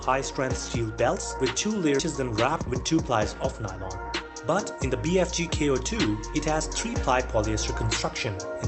high-strength steel belts with two layers is then wrapped with two plies of nylon. But in the BFG KO2, it has three-ply polyester construction